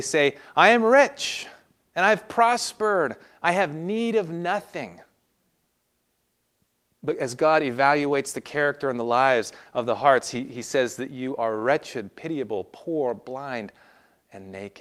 say, I am rich and I've prospered. I have need of nothing. But as God evaluates the character and the lives of the hearts, he, he says that you are wretched, pitiable, poor, blind, and naked.